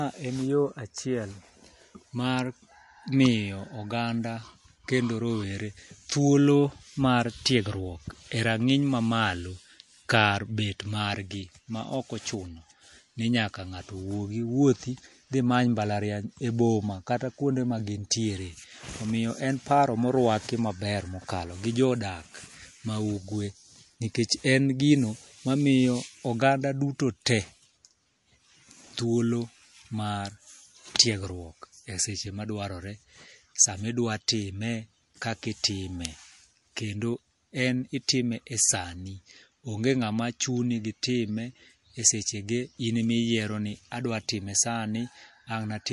en yoo achiel mar miyo oganda kendo rowere thuolo mar tiegruok e rang'iny mamalo, kar bet mar gi ma ok ochuno ni nyaka ng'ato wuogi wuothi dhi many mbalariany e boma kata kuonde ma gintiere. Omiyo en paro mowaki maber mokalo gi jodak ma ugwe nikech en gimo mamiyo oganda duto te thuolo mar tiegruok eseche madwarore samidwa time, kaki time kendo en itime e sani. Onge ng'ama chuni gitime e seche ge in emiyiero ni idwa time sani ang' natime